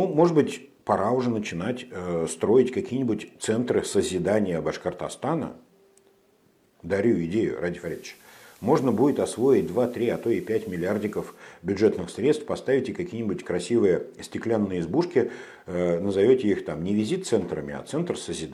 может быть, пора уже начинать э, строить какие-нибудь центры созидания Башкортостана. Дарю идею, Ради Фаридович можно будет освоить 2-3, а то и 5 миллиардиков бюджетных средств, поставите какие-нибудь красивые стеклянные избушки, э, назовете их там не визит-центрами, а центр созидания